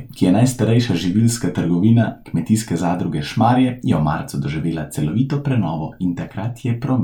ki je najstarejša živilska trgovina Kmetijske zadruge Šmarje, je v marcu doživela celovito prenovo in takrat je